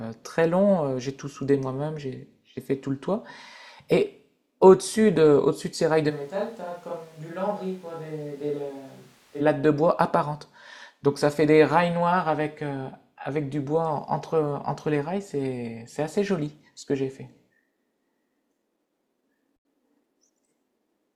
très longs, euh, j'ai tout soudé moi-même, j'ai j'ai fait tout le toit. Et au-dessus de, au-dessus de ces rails de métal, tu as comme du lambris, quoi, des, des, des lattes de bois apparentes. Donc ça fait des rails noirs avec, euh, avec du bois entre, entre les rails. C'est, c'est assez joli ce que j'ai fait.